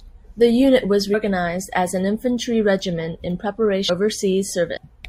The unit was reorganized as an infantry regiment in preparation overseas service.